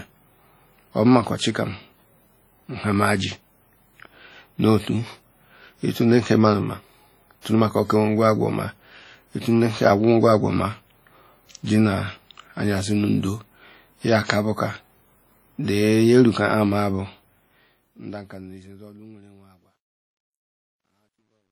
o bu masi orah kam bu ha ma ji nu tu, etu le ki wehuru agwa oma ji na ya si nudo e ya kabuka, le nye ruka ria ma bu, ndu ki ni esah su odu newere nwe ngwa aa chi buru